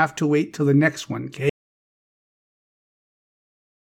have to wait till the next one, okay? you